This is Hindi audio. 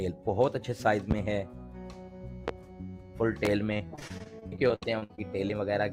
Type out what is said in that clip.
मेल बहुत अच्छे साइज में है फुल टेल में क्या होते हैं उनकी टेलें वगैरह